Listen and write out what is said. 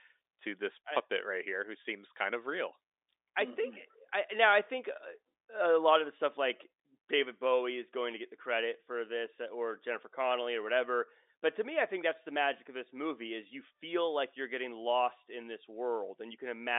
to this puppet I, right here who seems kind of real. I mm-hmm. think I now I think uh, a lot of the stuff like David Bowie is going to get the credit for this uh, or Jennifer Connelly or whatever. But to me, I think that's the magic of this movie is you feel like you're getting lost in this world and you can imagine